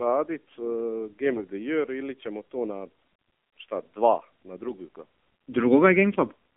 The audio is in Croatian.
radit Game of the Year ili ćemo to na šta, dva, na drugoga? Drugoga je Game Club.